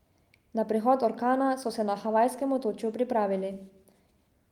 Na prihod orkana so se na Havajskem otočju pripravili.